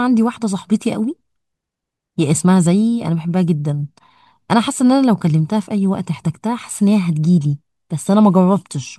عندي واحدة صاحبتي قوي هي اسمها زيي أنا بحبها جدا أنا حاسة إن أنا لو كلمتها في أي وقت احتجتها حاسة إن هي هتجيلي بس أنا ما جربتش